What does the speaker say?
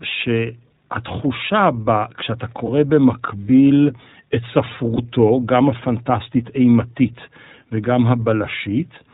שהתחושה בה, כשאתה קורא במקביל את ספרותו, גם הפנטסטית אימתית וגם הבלשית,